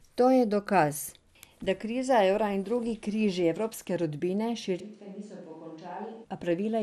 To je dokaz, da kriza evra in drugi križi evropske rodbine širitve niso pokončali, a pravila